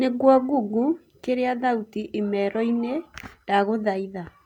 nigũo google kĩria thaũtĩ imero-ini ndagũthaĩtha